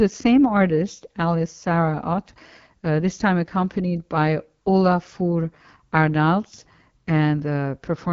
the same artist, Alice Sara Ott, uh, this time accompanied by Olafur Arnalds and uh,